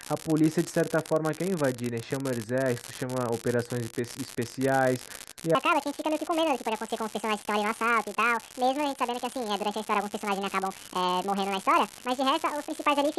a polícia, de certa forma, quer invadir, né, chama o exército, chama operações espe- especiais, e acaba que a gente fica meio que com medo, né, do que pode acontecer com os personagens que estão ali no assalto e tal, mesmo a gente sabendo que, assim, é, durante a história, alguns personagens, né, acabam é, morrendo na história, mas de resto, os principais ali